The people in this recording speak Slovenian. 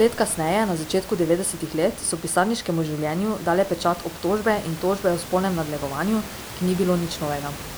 let kasneje, na začetku devetdesetih let, so pisarniškemu življenju dale pečat obtožbe in tožbe o spolnem nadlegovanju, ki ni bilo nič novega.